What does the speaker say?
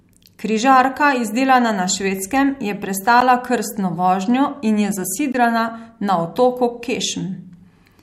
Križarka, izdelana na Švedskem, je prestala krstno vožnjo in je zasidrana na otoku Kešm.